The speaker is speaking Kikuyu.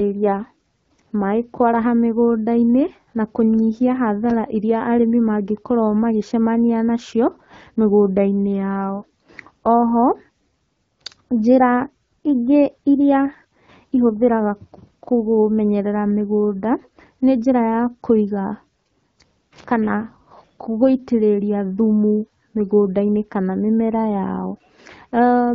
maaĩ kwaraha mĩgũnda-inĩ, na kũnyihia hathara iria arĩmi mangĩkorwo magĩcemania nacio, mĩgũnda-inĩ yao. Oho, njĩra ingĩ iria ihũthĩraga kũmenyerera mĩgũnda, nĩ njĩra ya kũiga, kana gũitĩrĩria thumu mĩgũnda-inĩ, kana mĩmera yao.